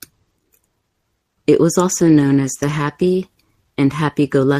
It was also known as The Happy, and Happy Go